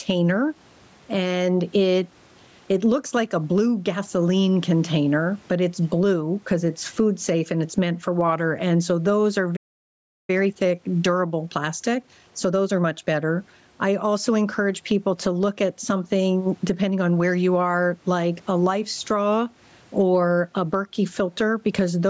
aquatainer, and it it looks like a blue gasoline container, but it's blue because it's food safe and it's meant for water. And so those are very thick, durable plastic. So those are much better. I also encourage people to look at something, depending on where you are, like a LifeStraw or a Berkey filter, because